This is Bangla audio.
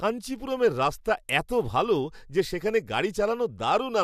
কাঞ্চিপুরমের রাস্তা এত ভাল যে সেখানে গাড়ি চালানো দারুণ